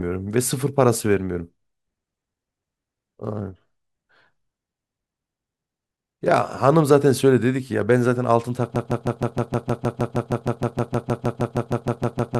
vermiyorum ve sıfır parası vermiyorum. Aa. Ya hanım zaten söyle dedi ki ya ben zaten altın takmayı